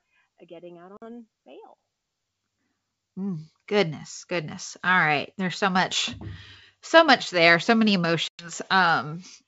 getting out on bail. Mm. Goodness, goodness. All right. There's so much, so much there, so many emotions. Um,